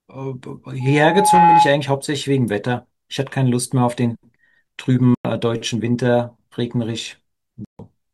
äh, hierher gezogen bin ich eigentlich hauptsächlich wegen Wetter. Ich hatte keine Lust mehr auf den trüben äh, deutschen Winter, regnerisch und so.